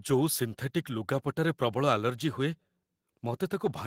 ଯୋଉ ସିନ୍ଥେଟିକ୍‌ ଲୁଗାପଟାରେ ପ୍ରବଳ ଆଲର୍ଜି ହୁଏ, ମତେ ତାକୁ ଭାରି